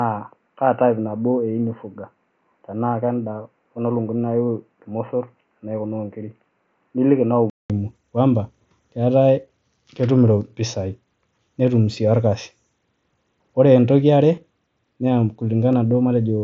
tenaa kaa type nabo eyeu nifuga, tenaa kenda kuna lukung'uni nayiu irmosor anaye kuna o nkirik, niliki naa umuhimu kwamba, eetai ketum iro ketum impisai, netum sii orkasi. Ore entoki e are naa kulingana duo matejo